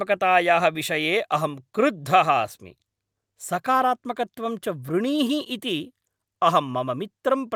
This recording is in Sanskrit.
नकारात्मकतायाः विषये अहं क्रुद्धः अस्मि, सकारात्मकत्वं च वृणीहि इति अहं मम मित्रं